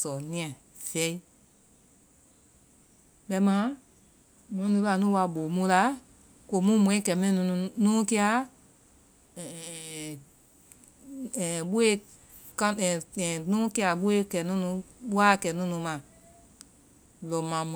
sɔ niiɛ vɛi. Bɛma nu wae a nu wa bo mu la, komu mɛkɛnunnu nu kia, boe-kaŋ- nu kia boe kɛ nu nu, wa kɛ nu ma. Lorma